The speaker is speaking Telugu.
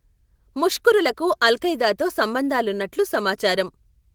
ముష్కరులకు అల్ఖైదాతో సంబంధాలున్నట్లు సమాచారం.